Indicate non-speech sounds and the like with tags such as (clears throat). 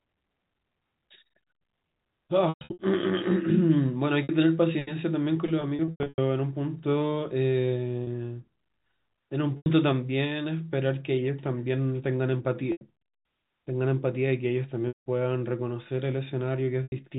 Ah, (clears throat) Bueno, hay que tener paciencia también con los amigos, pero en un punto, eh, en un punto también esperar que ellos también tengan empatía. tengan empatía y que ellos también puedan reconocer el escenario que es